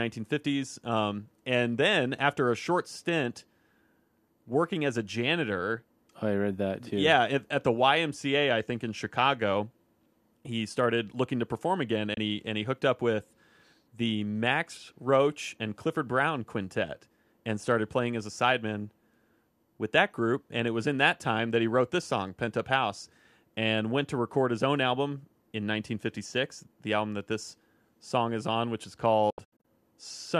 1950s. Um, and then after a short stint working as a janitor. I read that too. Yeah, at, at the YMCA, I think in Chicago, he started looking to perform again, and he and he hooked up with the Max Roach and Clifford Brown quintet, and started playing as a sideman with that group. And it was in that time that he wrote this song, Pent Up House, and went to record his own album in 1956, the album that this song is on, which is called Sonny